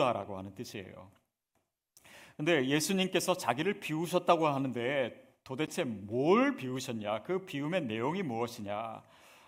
비우다라고 하는 뜻이에요. 근데 예수님께서 자기를 비우셨다고 하는데 도대체 뭘 비우셨냐? 그 비움의 내용이 무엇이냐?